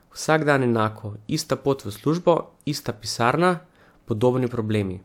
Vsak dan enako, ista pot v službo, ista pisarna, podobni problemi.